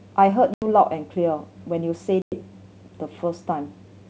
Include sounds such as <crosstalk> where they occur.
I heard loud and clear <unintelligible> when you said the first time